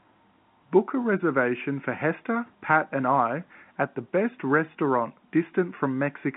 Book a reservation for hester, pat and I at the best restaurant distant from Mexico